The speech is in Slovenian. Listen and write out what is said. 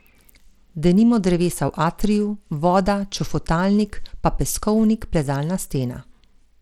Denimo drevesa v atriju, voda, čofotalnik, pa peskovnik, plezalna stena.